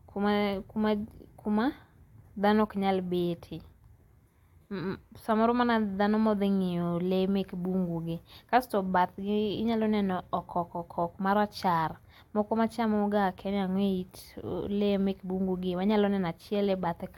,kuma, kuma, kuma dhano ok nyal bete, mmm samoro mana dhano modhi ng’iye lee mek bungu gi. Kasto bende bathgi wanyalo neno okok okok marachar, moko machamogo akiani ango e it lee mek bungu gi, wanyalo neno achiel e bathe